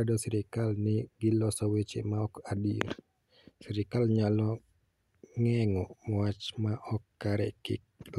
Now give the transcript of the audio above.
kwedo sirkal ni giloso weche maok adier, sirkal nyalo geng'o wach ma ok kare kik